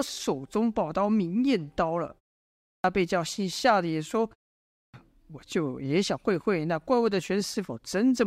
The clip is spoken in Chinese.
手中宝刀明艳刀了。”那被叫姓夏的也说：“我就也想会会那怪物的拳是否真这